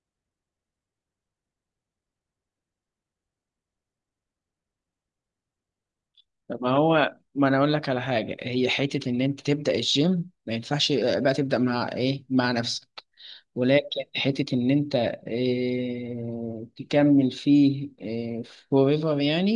طب ما هو ما انا اقول لك على حاجه هي حته ان انت تبدا الجيم ما ينفعش آه، بقى تبدا مع ايه مع نفسك ولكن حته ان انت إيه تكمل فيه إيه forever يعني